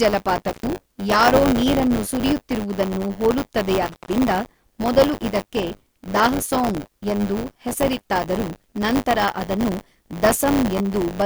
ಜಲಪಾತವು ಯಾರೋ ನೀರನ್ನು ಸುರಿಯುತ್ತಿರುವುದನ್ನು ಹೋಲುತ್ತದೆಯಾದ್ದರಿಂದ ಮೊದಲು ಇದಕ್ಕೆ ‘ದಾಃಸೋಙ್’ ಎಂದು ಹೆಸರಿತ್ತಾದರೂ ನಂತರ ಅದನ್ನು ದಸಮ್ ಎಂದು